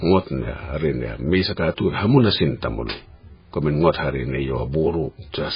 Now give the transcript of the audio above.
Ngot hare nia mes a katun a hamunasin tamulo gomin ngot hare ne eiau a boro, jia